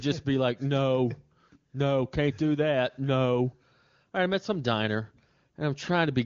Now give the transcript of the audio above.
just be like, no, no, can't do that. No. All right, I'm at some diner and I'm trying to be